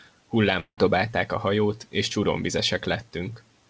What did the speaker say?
hullámok dobálták a hajót, és csuromvizesek lettünk.